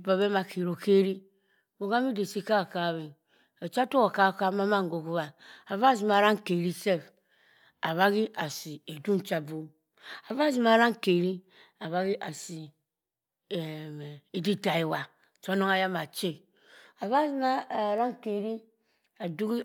pah beh ma khero kheri. mohama idik si khabhoghap e. Ochatok okhabho khap mamann kho hubha e. Avaa sima arankeri sef, abhahi asii edung cha bom, avaa sima arankeri asima asaa edita ewa cha anong aya machi e. Avaa sima arankeri aduk